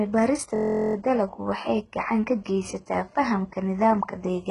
Cilmi-baarista dalaggu waxay gacan ka geysataa fahamka nidaamka